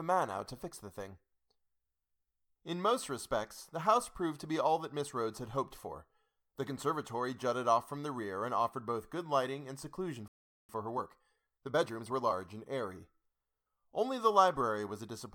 a man out to fix the thing. In most respects, the house proved to be all that Miss Rhodes had hoped for. The conservatory jutted off from the rear and offered both good lighting and seclusion for her work. The bedrooms were large and airy. Only the library was a